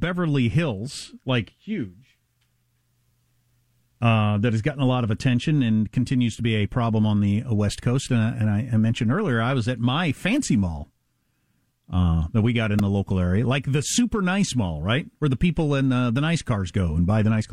Beverly Hills, like huge, uh, that has gotten a lot of attention and continues to be a problem on the uh, West Coast. And I, and I, mentioned earlier, I was at my fancy mall uh, that we got in the local area, like the super nice mall, right, where the people in uh, the nice cars go and buy the nice